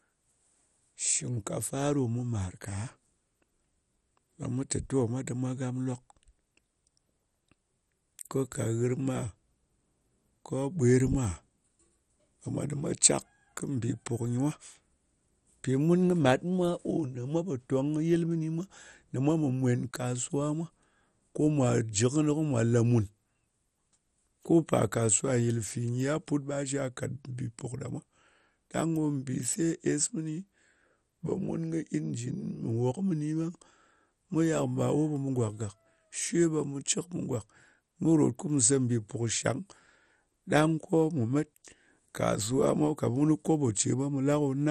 shɨngkafa ɗo mu màr ka, ɓe mu lɨ tè to mwa dɨm mwa gam lok. Ko ka ghɨrm mwa? Kɨ ɓwer mwa? Ɓe mwa dɨm mwa cyak kɨ mbì puk nyɨ mwa. Mpì mun kɨ mat mwa ò ne mwa pò tong ka yɨl mɨni mwa, ne mwa pò mwèn kasuwa mwa, ko mwà jɨ kɨnɨ ko mwà lē mùn. Ko pà kàsuwa nyìlfi nyi, gha put ɓa sha kat mbì puk ɗa mwa. Ɗang ko mbise, es mɨni, ɓe mun kɨ injin nwok mɨni ɓang. Mu yak mbawo, ɓu gwak gàk. Shwe, ɓe mu cɨk mu gwak mu ròt kum se mbì puk shang ɗang ko mù met kasuwa. Ko ka mun kɨ koɓo ce mwa, ɓe mu la ko